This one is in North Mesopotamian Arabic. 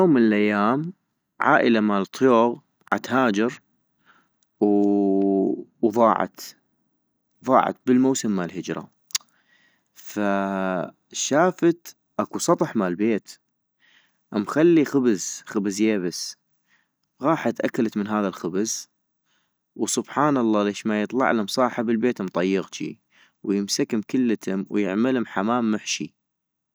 من الايام عائلة مال طيوغ عتهاجر ووضاعت ، ضاعت بالمواسم مال هجرة ، فشافت اكو سطح مال بيت مخلي خبز، خبز ييبس، غاحت اكلت من هذا الخبز، وسبحان الله ليش ما يطلعلم صاحب البيت مطيغجي ويمسكم كلتم ويعملم حمام محشي,